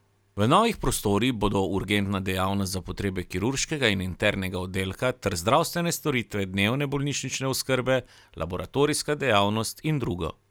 V novih prostorih bodo urgentna dejavnost za potrebe kirurškega in internega oddelka ter zdravstvene storitve dnevne bolnišnične oskrbe, laboratorijska dejavnost in drugo.